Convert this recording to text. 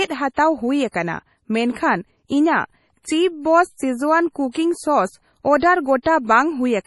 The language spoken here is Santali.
ᱦᱟᱛᱟᱣ ᱦᱩᱭ ᱟᱠᱟᱱᱟ ᱢᱮᱱᱠᱷᱟᱱ ᱤᱧᱟᱹᱜ ᱪᱤᱯᱵᱚᱥ ᱥᱤᱡᱣᱟᱱ ᱠᱩᱠᱤᱝ ᱥᱟᱣᱥᱤ ᱚᱰᱟᱨ ᱜᱚᱴᱟ ᱵᱟᱝ ᱦᱩᱭ